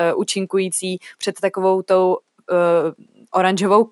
uh, e, učinkující před takovou tou uh, oranžovou